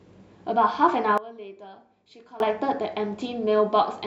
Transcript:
about half an hour later she collected the empty meal box